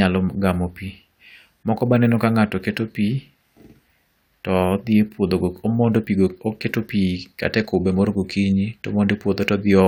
ginyalo gamo pi. Moko be aneno ka ng'ato keto pi to odhi epuodh omond oketo pi kata e kube moro gokinyi to omondo e puodho to odhi